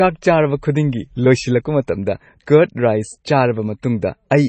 ꯆꯥꯛ ꯆꯥꯔꯕ ꯈꯨꯗꯤꯡꯒꯤ ꯂꯣꯏꯁꯤꯜꯂꯛꯄ ꯃꯇꯝꯗ ꯀꯔꯗ ꯔꯥꯏꯁ ꯆꯥꯔꯕ ꯃꯇꯨꯡꯗ ꯑꯩ